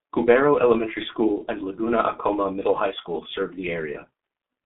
Cubero Elementary School and Laguna Acoma Middle-High School serve the area.